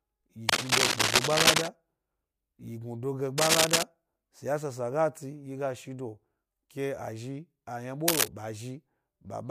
yi knido kpmi ge gbaga da, da yi mu do ge gbagada, siyasa saga tsi yi ga shi do ke a zhi, aynaɓo lo ɓa zhi ɓa-ɓa